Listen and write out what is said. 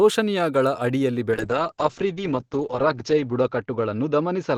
ರೋಶನಿಯಾಗಳ ಅಡಿಯಲ್ಲಿ ಬೆಳೆದ ಅಫ್ರಿದಿ ಮತ್ತು ಒರಾಕ್ಜೈ ಬುಡಕಟ್ಟುಗಳನ್ನು ದಮನಿಸಲಾಯಿತು.